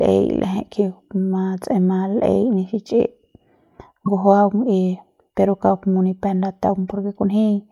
l'ei l'ejei ke ma si ma l'ei ne xich'i ngujuaung pero kauk mut ni pep lataung por ke kunji